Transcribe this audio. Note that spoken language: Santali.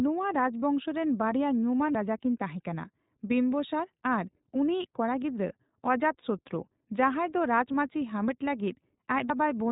ᱱᱚᱣᱟ ᱨᱟᱡᱽᱵᱚᱝᱥᱚ ᱨᱤᱱ ᱵᱟᱨᱭᱟ ᱧᱩᱢᱟᱱ ᱨᱟᱡᱟᱠᱤᱱ ᱛᱟᱦᱮᱸ ᱠᱟᱱᱟ ᱵᱤᱸᱵᱟᱥᱟᱨ ᱟᱨ ᱩᱱᱤᱭᱤᱡ ᱠᱚᱲᱟ ᱜᱤᱫᱽᱨᱟᱹ ᱚᱡᱟᱛᱥᱩᱛᱨᱩ, ᱡᱟᱦᱟᱸᱭ ᱫᱚ ᱨᱟᱡᱽᱢᱟᱹᱪᱤ ᱦᱟᱢᱮᱴ ᱞᱟᱹᱜᱤᱫ ᱟᱡ ᱵᱟᱵᱟᱭ ᱵᱚᱱᱫᱤ